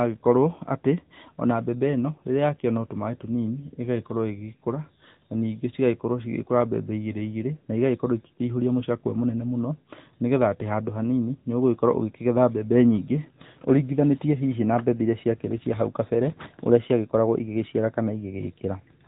ĩragĩkorwo atĩ, ona mbembe ĩno, rĩrĩa yakĩona o tũmaĩ tũnini, ĩgagĩkorwo ĩgĩkũra, na ningĩ cigagĩkorwo cigĩkũra mbembe igĩrĩ igĩrĩ, na igagĩkorwo igĩkĩihũria mũcakwe mũnene mũno, nĩgetha atĩ handũ hanini, nĩ ũgũgĩkorwo ũgĩkĩgetha mbembe nyingĩ, ũringithanĩtie hihi na mbembe iria ciakĩrĩ cia hau kabere, ũrĩa ciagĩkoragwo igĩgĩciara kana igĩgĩkĩra.